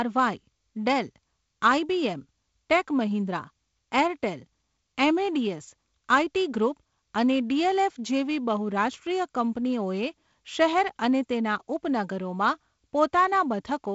Del, IBM., tech Mahindra, Airtel, Amadeus IT. Group અને ડી.એલ.એફ. જેવી બહુરાષ્ટ્રીય કંપનીઓએ શહેર અને તેના ઉપનગરોમાં પોતાના મથકો